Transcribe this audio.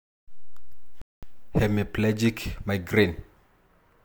hemiplegic migraine.